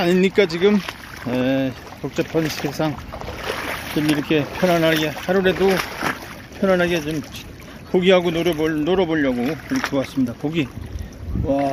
아닙니까 지금 예, 복잡한 세상 좀 이렇게 편안하게 하루라도 편안하게 좀 고기하고 놀아볼, 놀아보려고 이렇게 왔습니다 고기 와